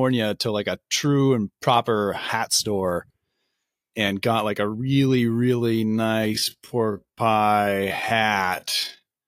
California to like a true and proper hat store and got like a really, really nice pork pie hat.